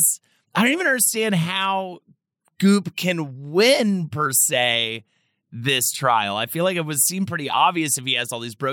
I don't even understand how Goop can win per se this trial. I feel like it would seem pretty obvious if he has all these